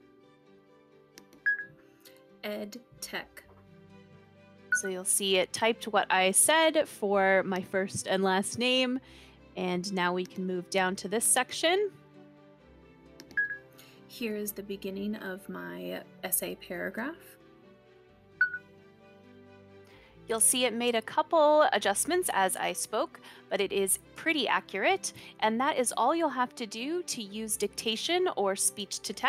Ed Tech. So you'll see it typed what I said for my first and last name. And now we can move down to this section. Here is the beginning of my essay paragraph. You'll see it made a couple adjustments as I spoke, but it is pretty accurate. And that is all you'll have to do to use dictation or speech to